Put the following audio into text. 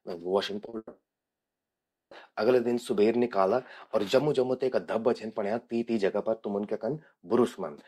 washing powder अगला दिन सुबेर निकाला अर जमु जमु तेका धब्बा छिन पड़्यां, तीं जगा पर तुमुन क्या कन्न, ब्रुश मन्न,